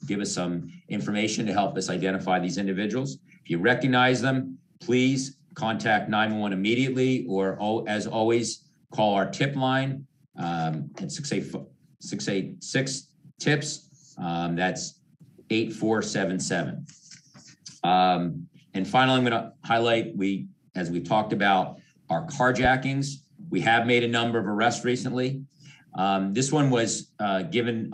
give us some information to help us identify these individuals. If you recognize them, please contact 911 immediately, or oh, as always, call our tip line um, at 686 tips. Um, that's 8477. Um, and finally, I'm going to highlight we, as we talked about, our carjackings. We have made a number of arrests recently. Um, this one was uh, given